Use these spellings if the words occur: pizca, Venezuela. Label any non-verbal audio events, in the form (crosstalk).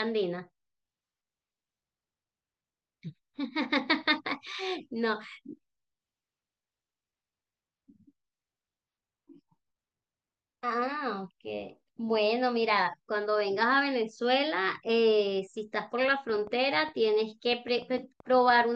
andina. (laughs) No. Ah, ok. Bueno, mira, cuando vengas a Venezuela, eh, si estás por la frontera, tienes que pre- pre- probar